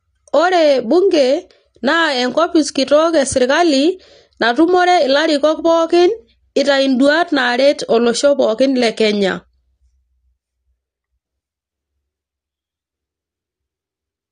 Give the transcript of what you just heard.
ore bunge naa enkopis kitok esirkali natumore ilarikok pookin ,itayu ind induat naaret olosho le kenya.